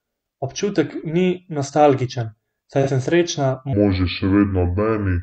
Občutek ni nostalgičen, saj sem srečna, mož je še vedno ob meni,